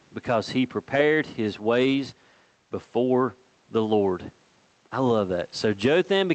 because he prepared his ways before the Lord. I love that. So Jotham